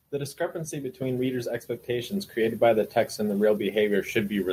The discrepancy between reader’s expectations created by the text and the real behaviour should be